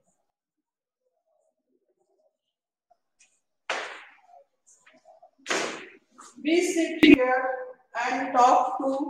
We sit here and talk to